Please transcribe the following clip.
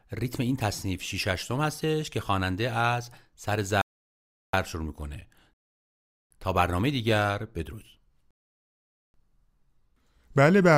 ریتم این تصنیف 6 هستش که خواننده از سر زر شروع میکنه تا برنامه دیگر بدرود بله